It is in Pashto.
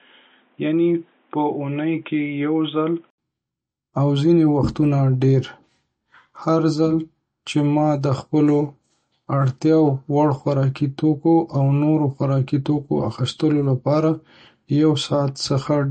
یعنې په اونۍ کې یو ځل او ځینې وختونه ډیر. هر ځل چې ما د خپلو اړتیا وړ خوراکي توکو او نورو خوراکي توکو د اخیستلو لپاره له یو ساعت څخه